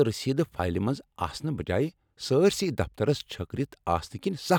رسیدٕ فایلہِ منز آسنہٕ بجایہ سٲرسٕے دفتترس چھٔکرتھ آسنہٕ كِنہِ سخ